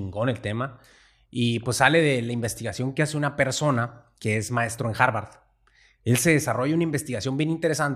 el tema. Y pues sale de la investigación que hace una persona que es maestro en Harvard. Él se desarrolla una investigación bien interesante